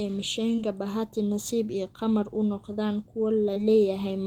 ay micheega bahati nasiib iyo qamar u noqdaan kuwo la leeyahay